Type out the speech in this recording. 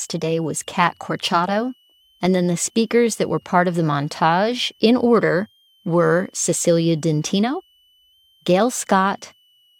today was Kat Corchado, and then the speakers that were part of the montage in order were Cecilia Dentino, Gail Scott,